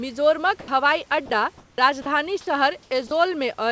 मिजोरमक हवाइ अड्डा राजधानी शहर ऐजोलमे